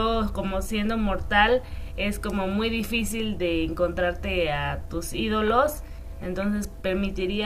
yo como siendo mortal es como muy difícil de encontrarte a tus ídolos. Entonces permitiría